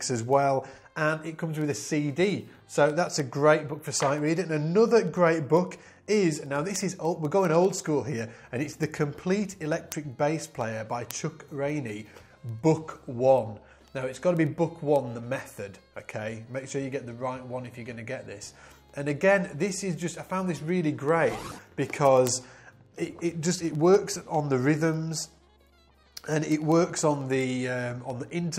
as well and it comes with a cd so that's a great book for sight reading and another great book is now this is old, we're going old school here and it's the complete electric bass player by chuck rainey book one now it's got to be book one, the method, okay? Make sure you get the right one if you're going to get this. And again, this is just, I found this really great because it, it just, it works on the rhythms and it works on the, um, on the